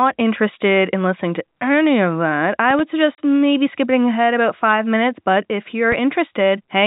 interested in listening to any of that, I would suggest maybe skipping ahead about five minutes. But if you're interested, hang